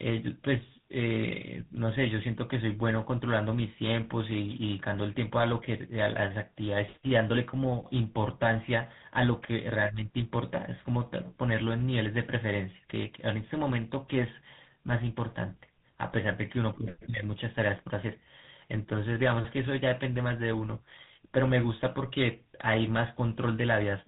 eh, yo, pues, eh, no sé, yo siento que soy bueno controlando mis tiempos y, y dedicando el tiempo a lo que, a las actividades y dándole como importancia a lo que realmente importa. Es como ta- ponerlo en niveles de preferencia, que, que en este momento, ¿qué es más importante? A pesar de que uno puede tener muchas tareas por hacer. Entonces, digamos que eso ya depende más de uno pero me gusta porque hay más control de la vida